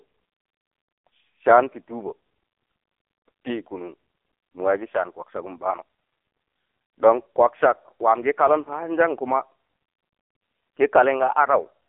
saan pi tubu tịị kụnụn mụwaị gị saan kwaksagụm ɓaanụ don kwaksak waan gị kalụn paandan kuma kị kalịn ga adaụ